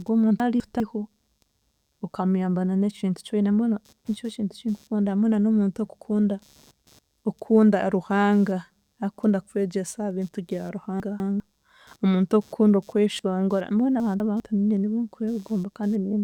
ogwe omuntu tariho akamuyamba na n'ekintu ky'oine mbwenu nikyo kintu kinkukunda hamwe na n'omuntu okukunda, okukunda Ruhanga arikukunda kwegyesa aha bintu rya Ruhanga, omuntu okukunda okweshongora mbwenu abo bantu niinye nibo ndikwegomba kandi